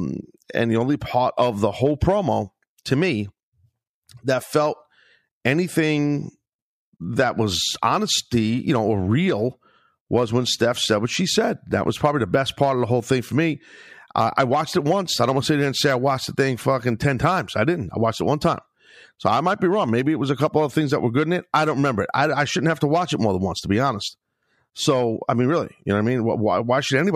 and the only part of the whole promo to me that felt anything that was honesty, you know, or real was when Steph said what she said. That was probably the best part of the whole thing for me. Uh, I watched it once. I don't want to sit here and say I watched the thing fucking 10 times. I didn't. I watched it one time. So I might be wrong. Maybe it was a couple of things that were good in it. I don't remember it. I, I shouldn't have to watch it more than once, to be honest. So, I mean, really, you know what I mean? Why, why should anybody